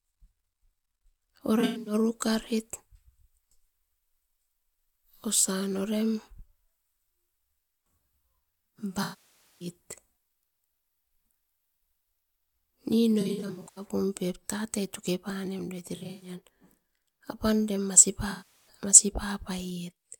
Orem norukaret osian orem nin oinam ukapumpep tatai tukepanemdoit eren nian apan dem masipapaiet.